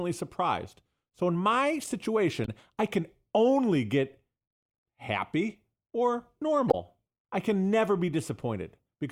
surprised." So in my situation, I can only get happy or normal. I can never be disappointed because